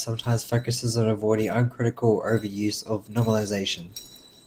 sometimes focuses on avoiding uncritical overuse of nominalization.